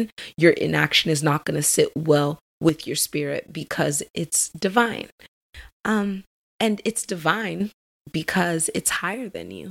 your inaction is not going to sit well with your spirit because it's divine. Um, and it's divine because it's higher than you,